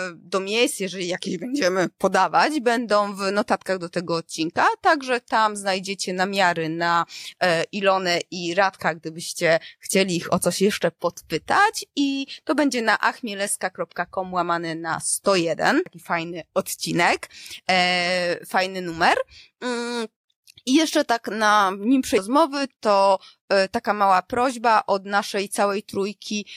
do miejsc, jeżeli jakieś będziemy podawać, będą w notatkach do tego odcinka, także tam znajdziecie namiary na e, Ilonę i Radka, gdybyście chcieli ich o coś jeszcze podpytać i to będzie na achmieleska.com łamane na 101, taki fajny odcinek, fajny numer. Mm, i jeszcze tak, na, nim przejdziemy rozmowy, to e, taka mała prośba od naszej całej trójki,